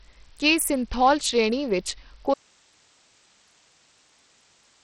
ਕੀ ਸਿੰਥੋਲ ਸ਼੍ਰੇਣੀ ਵਿੱਚ ਕੋਈ